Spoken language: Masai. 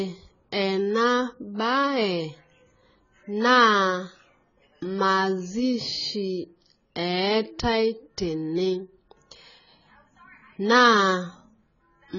enabae naa maishi eetae tene naa